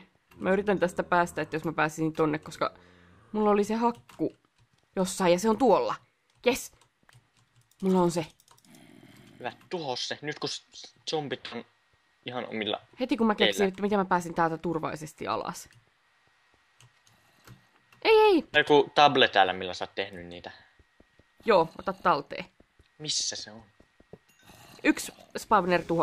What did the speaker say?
Mä yritän tästä päästä, että jos mä pääsisin tonne, koska mulla oli se hakku jossain ja se on tuolla. Yes. Mulla on se. Hyvä, tuho se. Nyt kun zombit on ihan omilla... Heti kun mä keksin, teillä. että miten mä pääsin täältä turvallisesti alas. Ei, ei! Joku tablet täällä, millä sä oot tehnyt niitä. Joo, ota talteen. Missä se on? Yksi spawner